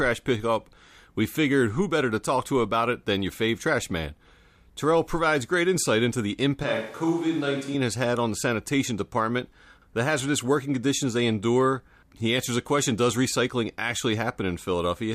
trash pickup, we figured who better to talk to about it than your fave trash man. Terrill provides great insight into the impact COVID 19 has had on the sanitation department, the hazardous working conditions they endure, he answers a question Does recycling actually happen in Philadelphia?